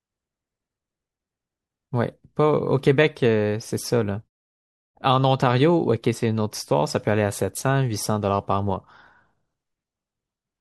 Ouais. Pas, au Québec, euh, c'est ça, là. En Ontario, ok, c'est une autre histoire, ça peut aller à 700, 800 dollars par mois.